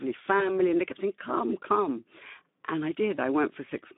family, and they kept saying, Come, come. And I did. I went for six